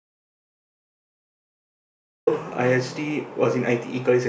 I actually was in i_t_e college